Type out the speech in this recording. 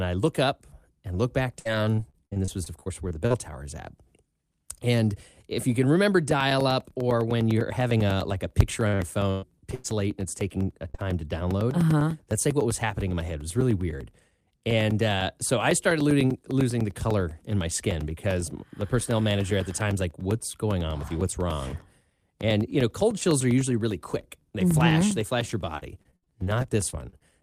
I look up and look back down. And this was, of course, where the bell tower is at. And if you can remember dial up or when you're having a like a picture on your phone pixelate and it's taking a time to download, uh-huh. that's like what was happening in my head. It was really weird. And uh, so I started looting, losing the color in my skin because the personnel manager at the time is like, "What's going on with you? What's wrong?" And you know, cold chills are usually really quick. They mm-hmm. flash. They flash your body. Not this one. This